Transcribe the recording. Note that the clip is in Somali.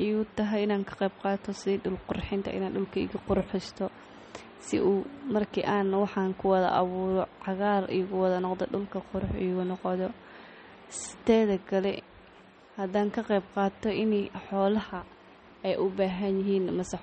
iqutahay inaa kaqeeb qaato sidhii duul qurxinta inaa dulkayqi qurxisto sii uu marki aan waxan kuwadha abuuro cagaar iguwadha noqdo dulka qurux igunoqdo. Tedhi kale hadaan kaqebtgato inii xoolaha aay ubahanihin mise